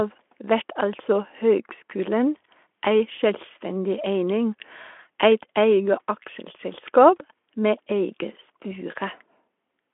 vert altså høgskulen ei sjølvstendig eining, eit eige aksjeselskap med eige styre.